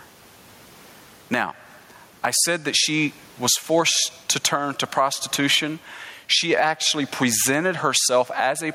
Now, I said that she was forced to turn to prostitution. She actually presented herself as a